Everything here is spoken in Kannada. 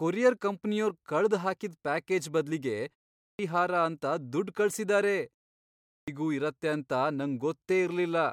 ಕೊರಿಯರ್ ಕಂಪ್ನಿಯೋರ್ ಕಳ್ದ್ ಹಾಕಿದ್ ಪ್ಯಾಕೇಜ್ ಬದ್ಲಿಗೆ ಪರಿಹಾರ ಅಂತ ದುಡ್ಡ್ ಕಳ್ಸಿದಾರೆ! ಹೀಗೂ ಇರತ್ತೆ ಅಂತ ನಂಗ್ ಗೊತ್ತೇ ಇರ್ಲಿಲ್ಲ.